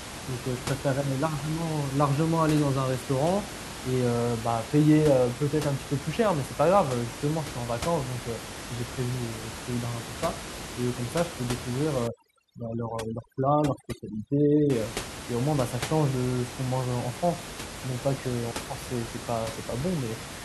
Donc, euh, je préférerais largement, largement aller dans un restaurant et euh, bah, payer euh, peut-être un petit peu plus cher, mais c'est pas grave. Justement, je suis en vacances, donc euh, j'ai prévu, euh, j'ai prévu de l'argent pour ça. Et comme ça, je peux découvrir. euh, bah, leur, euh, leur plat, leur spécialité. euh, et au moins, bah, ça change de ce qu'on mange en France. Non pas que en France, c'est c'est pas, c'est pas bon, mais